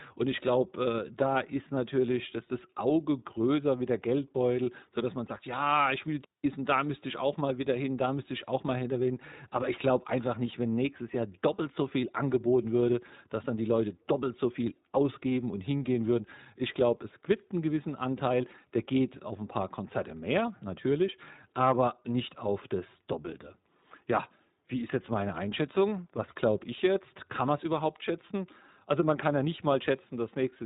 Und ich glaube, äh, da ist natürlich, dass das Auge größer wie der Geldbeutel, so dass man sagt, ja, ich will dies und da müsste ich auch mal wieder hin, da müsste ich auch mal hinterwählen. Aber ich glaube einfach nicht, wenn nächstes Jahr doppelt so viel angeboten würde, dass dann die Leute doppelt so viel ausgeben und hingehen würden. Ich glaube, Urlaub. Es gibt einen gewissen Anteil, der geht auf ein paar Konzerte mehr, natürlich, aber nicht auf das Doppelte. Ja, wie ist jetzt meine Einschätzung? Was glaube ich jetzt? Kann man es überhaupt schätzen? Also man kann ja nicht mal schätzen, dass nächstes